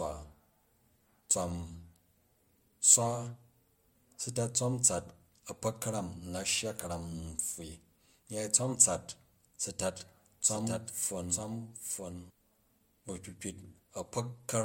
Tswan swa si tat tswan kat a̱kpok karam, n na shya ka̱ram n na shya ka̱ram nn pfoin, nyyai tswan tsat sitat tswam pfwon bu kpi kpit, a̱kpok